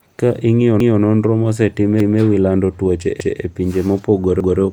Ka ing’iyo nonro mosetim e wi lando tuoche e pinje mopogore